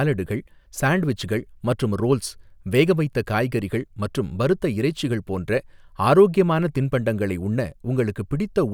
சாலடுகள், சாண்ட்விச்கள் மற்றும் ரோல்ஸ், வேகவைத்த காய்கறிகள் மற்றும் வறுத்த இறைச்சிகள் போன்ற ஆரோக்கியமான தின்பண்டங்களை உண்ண உங்களுக்கு பிடித்த